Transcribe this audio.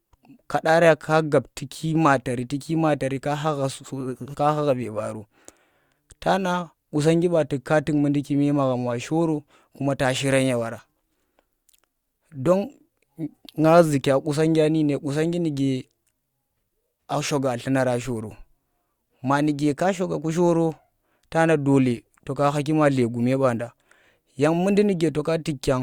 kadari ka gab tuki matari tuki matari ka khaha ve varo tana qussangi nba ka tuk mundi kume maghem wa shoro kuma ta shiran ye wara dong nga zukya qusanggi, qusa nggi ni a shoga dluna ra sloro ma nuke ka shoga ku shoro ta na dolle yang mundi nuke to ka tukkya